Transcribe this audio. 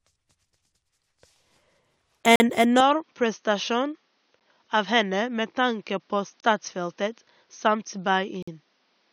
En enorm prestasjon av henne med tanke på startfeltet samt buy in.